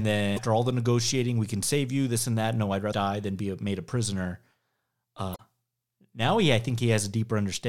then after all the negotiating, we can save you, this and that. No, I'd rather die than be made a prisoner. Uh, now he I think he has a deeper understanding